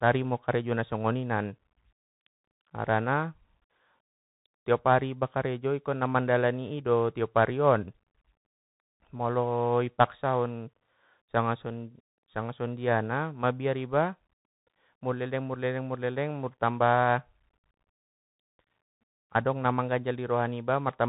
tarimo karejo na songoninan harana, tiop ari iba karejo ikkon na mandalani i do tiop ari on, molo i paksaon sanga songon jia na mabiar iba murleleng murleleng murleleng murtamba adong na mangganjal i roha niba martamba